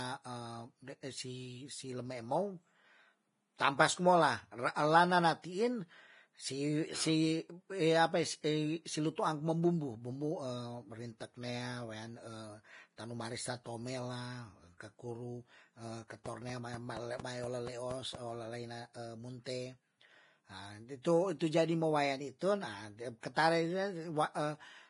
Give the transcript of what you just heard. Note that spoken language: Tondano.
si si leme mou tampa su mola, lana natiin si si si lutu ang mom bumbu bumbu rintet nea wean tanuma resa tomela kokuru ke tornea, mae maelo leos, ola laina munte, itu jadi mo wayan itu ketana